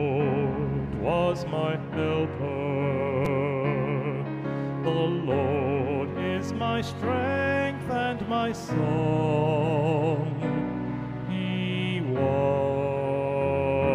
was my helper. The Lord is my strength and my song. He was